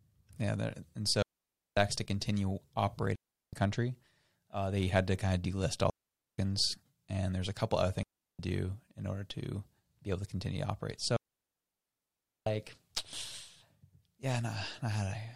yeah. That, and so NDAX to continue operating country, uh, they had to kind of delist all tokens, and there's a couple other things do in order to be able to continue to operate. So like, yeah, no, not a